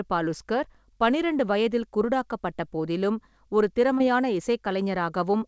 பாலுஸ்கர் பன்னிரெண்டு வயதில் குருடாக்கப்பட்ட போதிலும் ஒரு திறமையான இசைக்கலைஞராகவும்